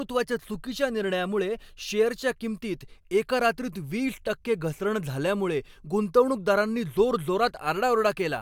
नेतृत्वाच्या चुकीच्या निर्णयामुळे शेअरच्या किंमतीत एका रात्रीत वीस टक्के घसरण झाल्यामुळे गुंतवणूकदारांनी जोरजोरात आरडाओरडा केला.